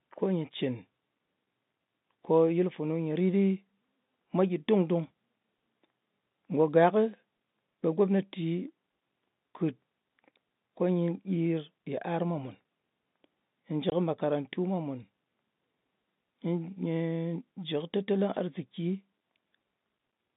ko nyɨ cɨn ko yɨl funu nyɨ rit ɗɨ mwa gyɨ dung-dung. Ngò gak, ɓe gomnati kɨt ko nyɨ ɗir yɨar mwa mùn. Nyɨ jɨ kɨ makarantu mwa mùn. Nyɨ jɨ kɨ tetelin arziki,